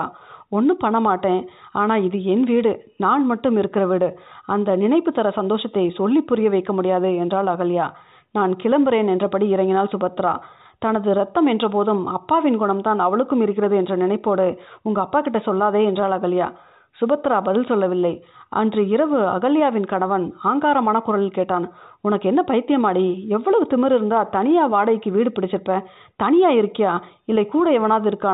ஒன்றும் பண்ண மாட்டேன் ஆனால் இது என் வீடு நான் மட்டும் இருக்கிற வீடு அந்த நினைப்பு தர சந்தோஷத்தை சொல்லி புரிய வைக்க முடியாது என்றால் அகல்யா நான் கிளம்புறேன் என்றபடி இறங்கினாள் சுபத்ரா தனது ரத்தம் என்றபோதும் அப்பாவின் குணம்தான் அவளுக்கும் இருக்கிறது என்ற நினைப்போடு உங்கள் அப்பா கிட்ட சொல்லாதே என்றாள் அகல்யா சுபத்ரா பதில் சொல்லவில்லை அன்று இரவு அகல்யாவின் கணவன் ஆங்காரமான குரலில் கேட்டான் உனக்கு என்ன பைத்தியமாடி எவ்வளவு திமிர் இருந்தால் தனியாக வாடகைக்கு வீடு பிடிச்சிருப்ப தனியாக இருக்கியா இல்லை கூட எவனாவது இருக்கானா